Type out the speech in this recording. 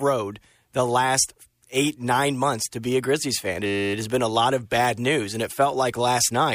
road the last eight, nine months to be a Grizzlies fan. It has been a lot of bad news. And it felt like last night,